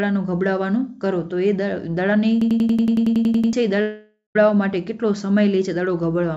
દડાનું ગભડાવવાનું કરો તો એ દડાની છે એ ગબડાવવા માટે કેટલો સમય લે છે દડો ગબડવા